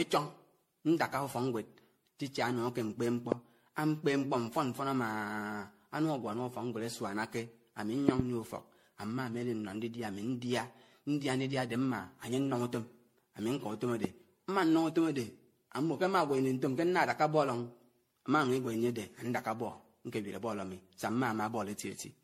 ánéchọñ ndáká ùfọkngwed, titia ánuké kpèp mkpọ. Ankpé mkpọ mfon-mfon ámá-á, ánungwọ idáhá ùfọkñgwéd ásuánáke, ámi nyoñg dï ùkak, ámámi ádinọ ndidia ndia ndidiáde mma, ánye ñnun ùtom. àmi ñká ùtom àdé. Amánnuŋ ùtom àdé ámi mmò ké àmágwọ ini ntom ké nnádákà àbòdò, ámánuñ igwọ ini àdé. amj ndàkà bọd nkéwué bọd ámi siá mmá ámá bọd étiéti